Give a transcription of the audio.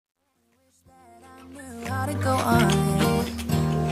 only wish that I knew how to go on.